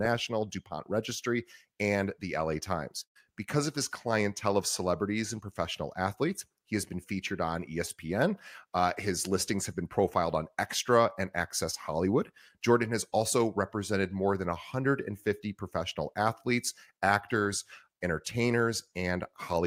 International, DuPont Registry, and the LA Times. Because of his clientele of celebrities and professional athletes, he has been featured on ESPN. Uh, his listings have been profiled on Extra and Access Hollywood. Jordan has also represented more than 150 professional athletes, actors, entertainers and Hollywood